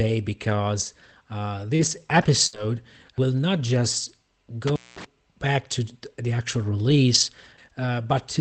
because uh, this episode will not just back to the actual release. Uh, but